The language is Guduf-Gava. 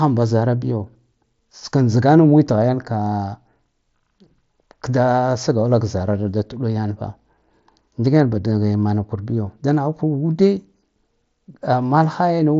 ba zarabiyo tskan tsgana witghaka kda sgawalk zarar dat ɗule yanfa ndiken ba degemana kar biyo da nakhakur dude a malkhaya nivud